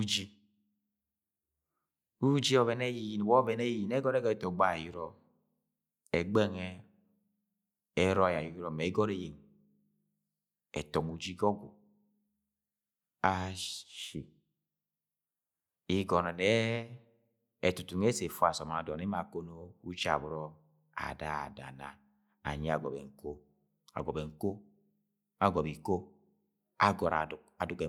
uji, uji wa ovẹn ẹyiyinẹ yẹ egọẹrẹ ga etogbọ ayọrọ ẹgbẹngẹ ẹroi mẹ egọt ẹyẹng ẹtọngọ uji ga ọgwu ashi igọnọ nẹ. ẹtutum ẹsẹ ẹfu asọm aḋọn emo akono uji aboro ada adana anyi agọbẹ nkọ, agọbẹ nko ma agọbi iko, agọrọ aduk, aduk